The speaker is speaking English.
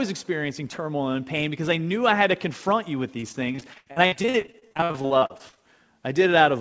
was experiencing turmoil and pain because I knew I had to confront you with these things, and I did it out of love. I did it out of